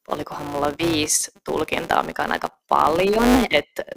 olikohan mulla viisi tulkintaa, mikä on aika paljon, että